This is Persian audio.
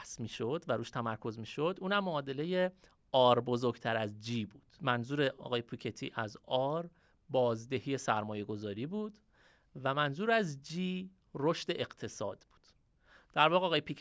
میشد و روش تمرکز میشد اونم معادله آر بزرگتر از جی بود منظور آقای پوکتی از آر بازدهی سرمایه گذاری بود و منظور از جی رشد اقتصاد بود در واقع آقای پیکتی